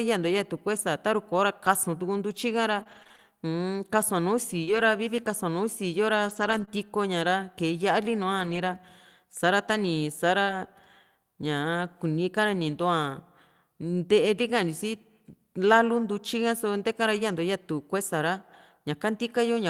yaantua yatu kuesa ta´ru kora kaasutuu ntutyika ra uun kasua nu sioo ra vii vii kasua nu síoo ra sa´ra ntikoyo ña ra kee yá´ali nuani ra sa´ra tani sa´ra ñaa ika ni ntua ntee li kantiu si lalu ntutyi ha´so nte´ka ra yantua yatu kuesa ra ñaka ntika yo